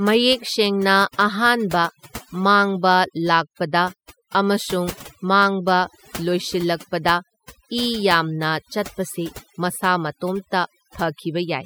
ꯃꯌꯦꯛ ꯁꯦꯡꯅ ꯑꯍꯥꯟꯕ ꯃꯥꯡꯕ ꯂꯥꯛꯄꯗ ꯑꯃꯁꯨꯡ ꯃꯥꯡꯕ ꯂꯣꯏꯁꯤꯜꯂꯛꯄꯗ ꯏ ꯌꯥꯝꯅ ꯆꯠꯄꯁꯤ ꯃꯁꯥ ꯃꯇꯣꯝꯇ ꯐꯈꯤꯕ ꯌꯥꯏ꯫